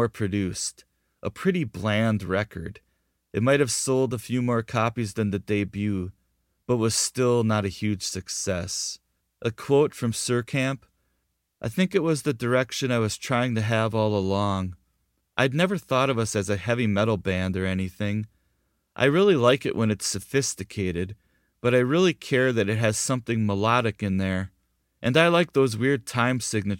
produced. A pretty bland record. It might have sold a few more copies than the debut, but was still not a huge success. A quote from Surkamp I think it was the direction I was trying to have all along. I'd never thought of us as a heavy metal band or anything. I really like it when it's sophisticated but I really care that it has something melodic in there. And I like those weird time signatures